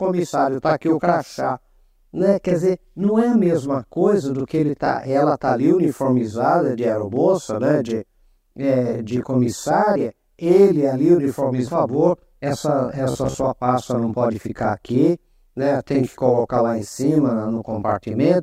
comissário, está aqui o crachá. Né? Quer dizer, não é a mesma coisa do que ele tá, ela está ali uniformizada de aeromoça, né? de, é, de comissária, ele ali uniformizado, favor, essa, essa sua pasta não pode ficar aqui, né? tem que colocar lá em cima, no compartimento